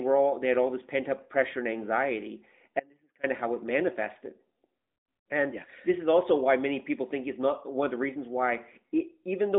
were all, they had all this pent up pressure and anxiety. And kind of how it manifested. And yeah. this is also why many people think it's not one of the reasons why, it, even though